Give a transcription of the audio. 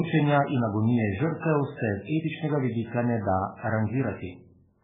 mučenja in agonije žrtev se z etičnega vidika ne da rangirati.